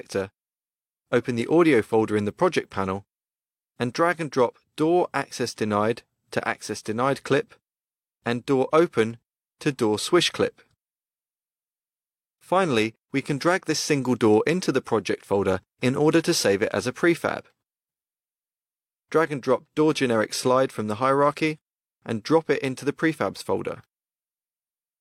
inspector, open the audio folder in the project panel and drag and drop door access denied to access denied clip and door open to door swish clip Finally, we can drag this single door into the project folder in order to save it as a prefab. Drag and drop door generic slide from the hierarchy and drop it into the prefabs folder.